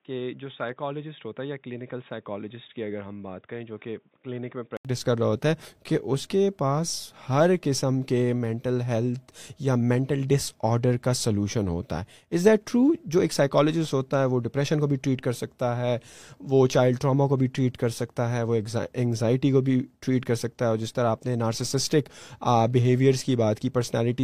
کہ جو سائیکالوجسٹ ہوتا ہے یا کلینکل سائیکالوجسٹ کی اگر ہم بات کریں جو کہ کلینک میں پریکٹس کر رہا ہوتا ہے کہ اس کے پاس ہر قسم کے مینٹل ہیلتھ یا مینٹل ڈس آرڈر کا سلوشن ہوتا ہے از دیٹ ٹرو جو ایک سائیکالوجسٹ ہوتا ہے وہ ڈپریشن کو بھی ٹریٹ کر سکتا ہے وہ چائلڈ ٹراما کو بھی ٹریٹ کر سکتا ہے وہ انگزائٹی کو بھی ٹریٹ کر سکتا ہے اور جس طرح آپ نے نارسسسٹک بیہیویئرس کی بات کی پرسنالٹیز